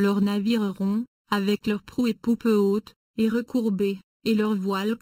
Leurs navires ronds, avec leurs proues et poupes hautes, et recourbées, et leurs voiles